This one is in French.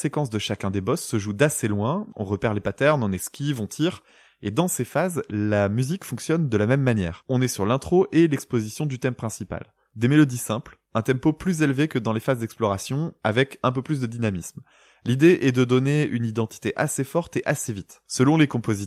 séquence de chacun des boss se joue d'assez loin, on repère les patterns, on esquive, on tire, et dans ces phases, la musique fonctionne de la même manière. On est sur l'intro et l'exposition du thème principal. Des mélodies simples, un tempo plus élevé que dans les phases d'exploration, avec un peu plus de dynamisme. L'idée est de donner une identité assez forte et assez vite. Selon les compositeurs,